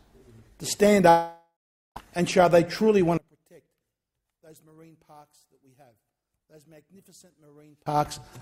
to stand and show they truly want to protect those marine parks that we have, those magnificent marine parks